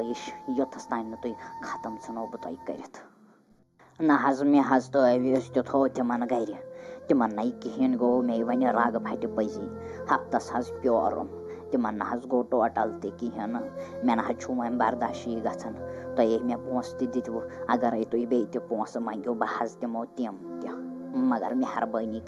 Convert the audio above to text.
جشتس تانۍ نہٕ تُہۍ ختم ژھٕنو بہٕ تۄہہِ کٔرِتھ نہ حظ حظ مےٚ تٲویٖز تہِ تھوٚو تِمَن گَرِ تِمَن نَے کِہیٖنۍ گوٚو مے می وگ پھَٹہِ پٔزی ہَفتَس حظ پیورُم نہ تمہ نظو ٹوٹل تہین برداشی بہٕ حظ دِمو تِم تہِ مگر مہربٲنی